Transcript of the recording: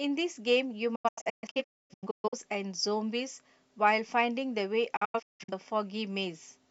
in this game you must escape from ghosts and zombies while finding the way out from the foggy maze